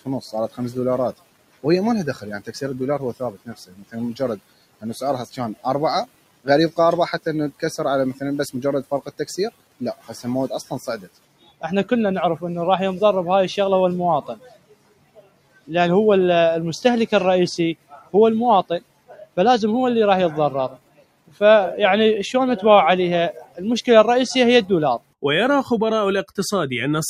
ونص صارت 5 دولارات وهي ما لها دخل يعني تكسير الدولار هو ثابت نفسه مثلا مجرد انه سعرها كان 4 غير يبقى 4 حتى انه تكسر على مثلا بس مجرد فرق التكسير لا هسه المواد اصلا صعدت احنا كلنا نعرف انه راح ينضر بهاي الشغله هو المواطن لان هو المستهلك الرئيسي هو المواطن فلازم هو اللي راح يتضرر فيعني شلون نتباوع عليها؟ المشكله الرئيسيه هي الدولار. ويرى خبراء الاقتصاد ان